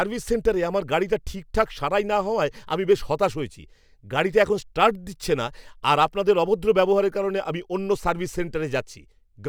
Service সেন্টারে আমার গাড়িটা ঠিকঠাক সারাই না হওয়ায় আমি বেশ হতাশ হয়েছি। গাড়িটা এখন স্টার্ট দিচ্ছে না আর আপনাদের অভদ্র ব্যবহারের কারণে আমি অন্য সার্ভিস সেন্টারে যাচ্ছি।